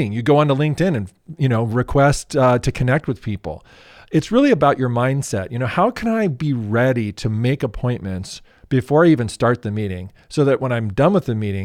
you go onto LinkedIn and you know request uh, to connect with people. It's really about your mindset. You know, how can I be ready to make appointments before I even start the meeting so that when I'm done with the meeting,